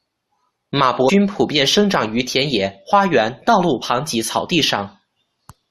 马勃菌普遍生长于田野、花园、道路旁及草地上。